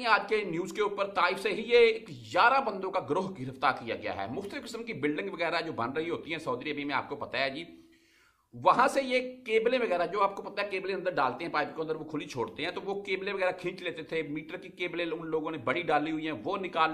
ہیں آج کے نیوز کے اوپر طائف سے ہی یہ ایک گیارہ بندوں کا گروہ گرفتار کیا گیا ہے مختلف قسم کی بلڈنگ وغیرہ جو بن رہی ہوتی ہیں سعودی عربی میں آپ کو پتا ہے جی وہاں سے یہ کیبلیں وغیرہ جو آپ کو پتا ہے کیبلے اندر ڈالتے ہیں پائپ کے اندر وہ کھلی چھوڑتے ہیں تو وہ کیبلے وغیرہ کھینچ لیتے تھے میٹر کی کیبلیں ان لوگوں نے بڑی ڈالی ہوئی ہیں وہ نکال